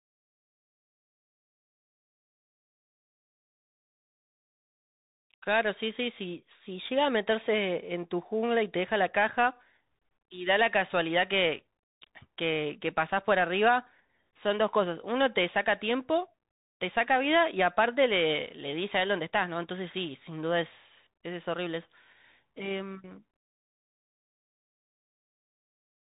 claro, sí, sí, sí. Si llega a meterse en tu jungla y te deja la caja y da la casualidad que, que, que pasás por arriba son dos cosas. Uno te saca tiempo, te saca vida y aparte le, le dice a él dónde estás, ¿no? Entonces sí, sin duda es, es, es horrible eso. Em,